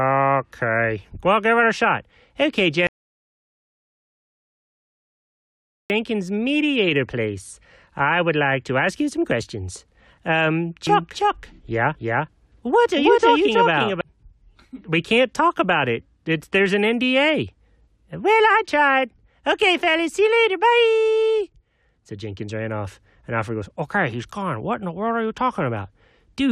Okay. Well, give it a shot. Okay, gentlemen, Jenkins Mediator Place. I would like to ask you some questions. Um, Chuck. Yeah. What are you talking about? we can't talk about it. It's there's an NDA. Well, I tried. Okay, fellas, see you later. Bye. So Jenkins ran off, and Alfred goes, "Okay, he's gone. What in the world are you talking about,